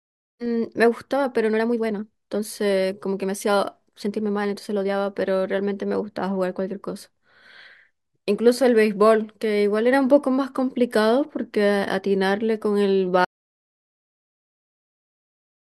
mm, me gustaba, pero no era muy buena. Entonces, como que me hacía sentirme mal, entonces lo odiaba, pero realmente me gustaba jugar cualquier cosa. Incluso el béisbol, que igual era un poco más complicado porque atinarle con el bate,